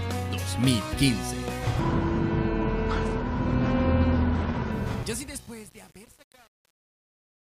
2015. Ya si después de haber sacado las vísceras de un